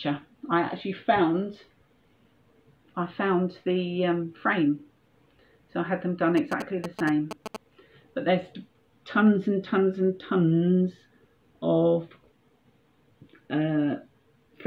I actually found, I found the um, frame. So I had them done exactly the same. But there's tons and tons and tons of uh,